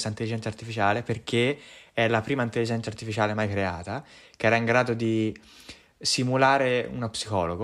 intelligenza artificiale perché è la prima intelligenza artificiale mai creata che era in grado di simulare uno psicologo